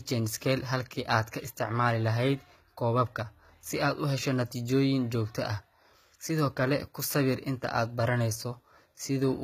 teachers skel ee laheed kobabka si aad u hesho kobabka natijoyin jogto ah sithokale kusawir inta baraneyso sitha u